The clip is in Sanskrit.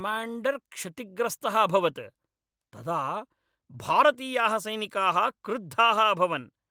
कमाण्डर् क्षतिग्रस्तः अभवत् तदा भारतीयाः सैनिकाः क्रुद्धाः अभवन्,